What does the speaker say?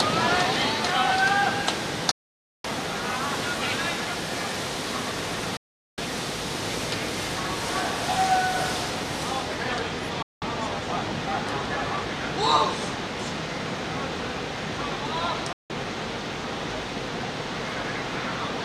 어.